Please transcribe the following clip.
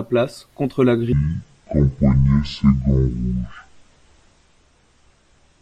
place, contre la grille qu'empoignaient ses gants rouges.